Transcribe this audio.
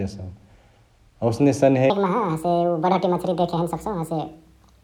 देसउ । ओसने सन्ह्याई माहा हसे उअ बडहटी मछरिया देखे हैने सकसउ हसे